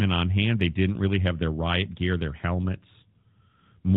on hand. They didn't really have their riot gear, their helmets, more